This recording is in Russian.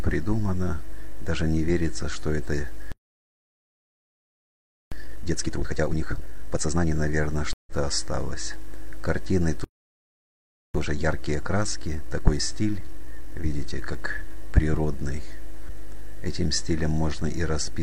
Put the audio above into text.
придумано. Даже не верится, что это детский труд, хотя у них подсознание, наверное, что-то осталось. Картины тоже яркие краски, такой стиль, видите, как природный. Этим стилем можно и расписывать